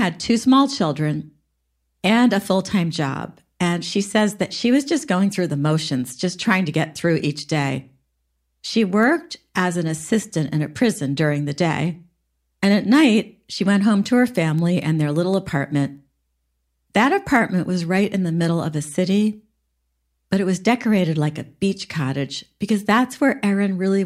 had two small children and a full time job, and she says that she was just going through the motions, just trying to get through each day. She worked as an assistant in a prison during the day, and at night, she went home to her family and their little apartment. That apartment was right in the middle of a city but it was decorated like a beach cottage because that's where Erin really